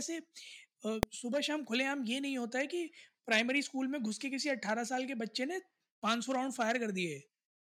ऐसे सुबह शाम खुलेआम ये नहीं होता है कि प्राइमरी स्कूल में घुस के किसी अट्ठारह साल के बच्चे ने पाँच सौ राउंड फायर कर दिए